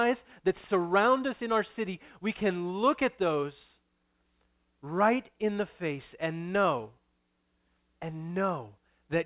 eyes that surround us in our city we can look at those right in the face and know and know that